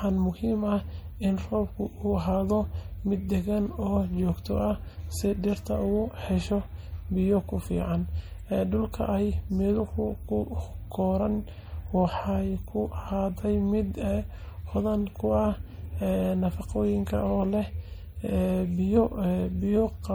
muhiim ah in roobku uu ahaado mid deggan oo joogto ah si dhirta u hesho biyo ku filan. Dhulka ay midhuhu ku koraan waa in uu ahaadaa mid hodan ku ah nafaqooyinka oo leh biyo